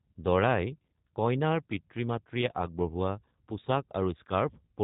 বৰে কইনাৰ পিতৃ-মাতৃয়ে আগবঢ়োৱা পোছাক আৰু স্কাৰ্ফ